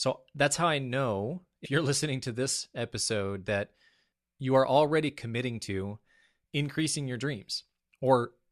so that's how I know if you're listening to this episode that you are already committing to increasing your dreams or